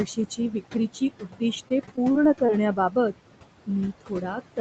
वर्षीची विक्रीची उद्दिष्टे पूर्ण करण्याबाबत मी थोडा